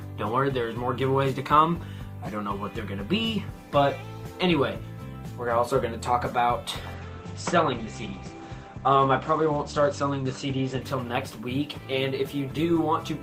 don't worry, there's more giveaways to come. I don't know what they're gonna be, but anyway, we're also gonna talk about selling the CDs. Um, I probably won't start selling the CDs until next week, and if you do want to